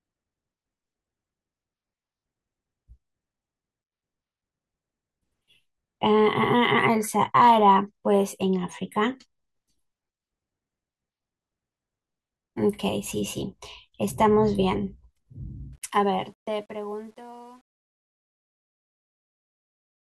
Ah, ah, ah, ah, ah, el Sahara, pues en África. Ok, sí, sí, estamos bien. A ver, te pregunto, mm, no, pues